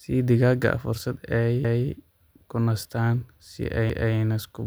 Sii digaaga fursad ay ku nastaan ??si aanay isku